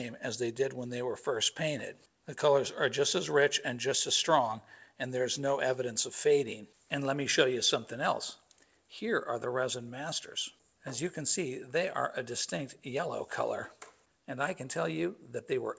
as they did when they were first painted. The colors are just as rich and just as strong, and there's no evidence of fading. And let me show you something else. Here are the resin masters. As you can see, they are a distinct yellow color. And I can tell you that they were